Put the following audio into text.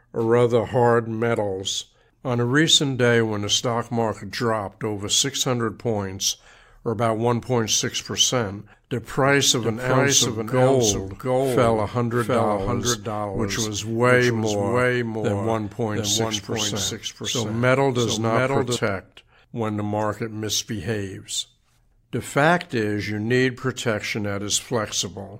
or other hard metals. On a recent day when the stock market dropped over 600 points, or about 1.6%, the price of an ounce of gold fell $100, which was way more than 1.6%. So metal does not protect when the market misbehaves. The fact is, you need protection that is flexible.